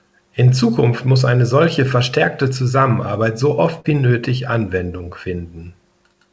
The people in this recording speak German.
In Zukunft muss eine solche Verstärkte Zusammenarbeit so oft wie nötig Anwendung finden.